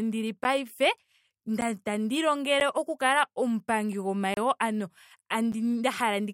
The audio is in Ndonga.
ndili paife. tandi ilongele okukala omupangi. gomayego ano tandi nda hala ndi